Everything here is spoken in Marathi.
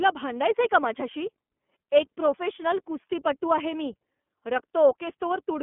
तुला भांडायचंय का माझ्याशी? एक प्रोफेशनल कुस्तीपटू आहे मी! रक्त ओकेस्तोवर